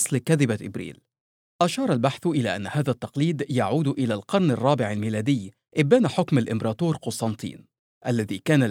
أصل كذبة إبريل أشار البحث إلى أن هذا التقليد يعود إلى القرن الرابع الميلادي إبان حكم الإمبراطور قسطنطين الذي كان